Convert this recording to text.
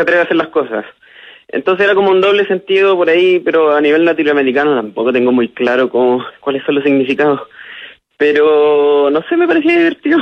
atreve a hacer las cosas. Entonces era como un doble sentido por ahí, pero a nivel latinoamericano tampoco tengo muy claro cómo, cuáles son los significados. Pero no sé, me parecía divertido.